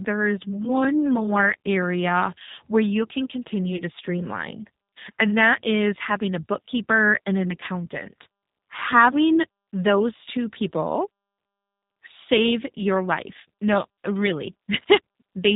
there is one more area where you can continue to streamline, and that is having a bookkeeper and an accountant. Having those two people save your life. No, really, they